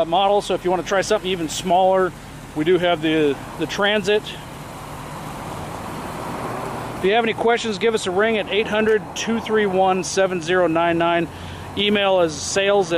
models, so if you want to try something even smaller, we do have the, the Transit. If you have any questions, give us a ring at 800-231-7099. Email is sales at